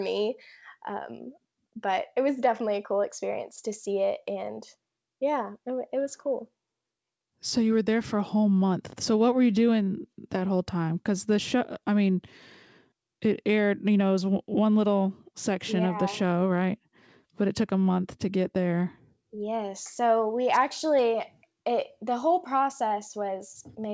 me. Um, but it was definitely a cool experience to see it. And yeah, it, it was cool. So you were there for a whole month. So what were you doing that whole time? Because the show, I mean, it aired, you know, it was one little section yeah. of the show, right? But it took a month to get there. Yes. So we actually, it the whole process was